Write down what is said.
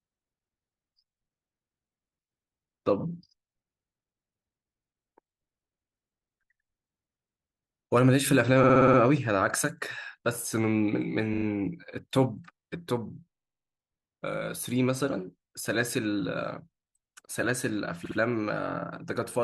طب وانا ماليش في الافلام قوي انا عكسك بس من من من التوب التوب 3 مثلا سلاسل سلاسل افلام ذا جاد